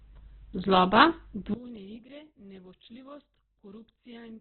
Zloba, dvojne igre, nevoščljivost, korupcija in